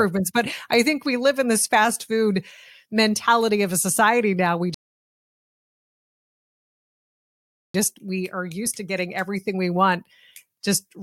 improvements. Yeah. But I think we live in this fast food mentality of a society now. We just we are used to getting everything we want just